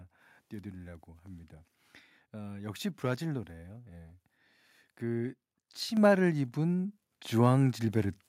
띄워드리려고 합니다. 어, 역시 브라질 노래예요. 예. 그 치마를 입은 주앙